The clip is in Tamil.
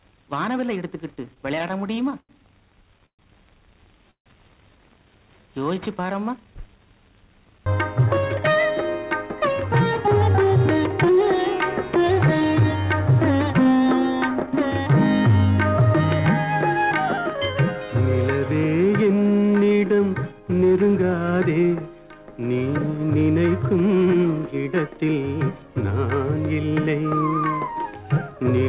வானவில்லை எடுத்துக்கிட்டு விளையாட முடியுமா யோசிச்சு பாரம்மா விடாதே நீ நினைக்கும் இடத்தில் நான் இல்லை